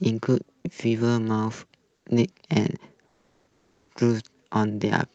include fever mouth and on thier